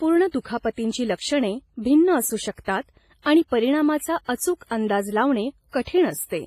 अपूर्ण दुखापतींची लक्षणे भिन्न असू शकतात आणि परिणामाचा अचूक अंदाज लावणे कठीण असते.